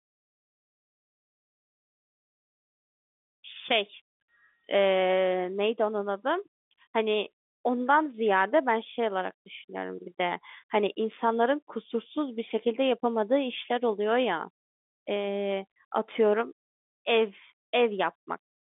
şey. e, neydi onun adı? Hani ondan ziyade ben şey olarak düşünüyorum bir de. Hani insanların kusursuz bir şekilde yapamadığı işler oluyor ya. E, atıyorum ev ev yapmak.